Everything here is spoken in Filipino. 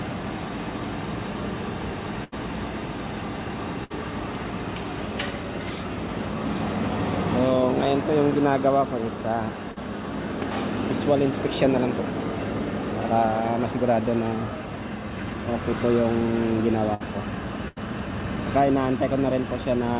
ngayon po yung ginagawa ko sa ah, visual inspection na lang po. Para masigurado na okay po yung ginawa ko. Saka inaantay ko na rin po siya na